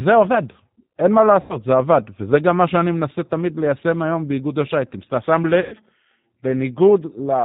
וזה עובד, אין מה לעשות, זה עבד. וזה גם מה שאני מנסה תמיד ליישם היום באיגוד השייטים. אתה שם לב, בניגוד